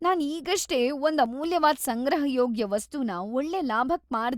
ನಾನ್‌ ಈಗಷ್ಟೇ ಒಂದ್ ಅಮೂಲ್ಯವಾದ್ ಸಂಗ್ರಹಯೋಗ್ಯ ವಸ್ತುನ ಒಳ್ಳೆ ಲಾಭಕ್ ಮಾರ್ದೆ.